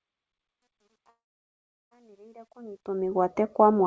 Justin Muturi anĩrĩire kũnyitwo mĩgwate kwa